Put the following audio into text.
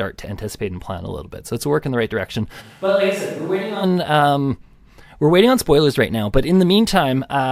start to anticipate and plan a little bit. So it's a work in the right direction. But like I said, we're waiting on um, we're waiting on spoilers right now. But in the meantime,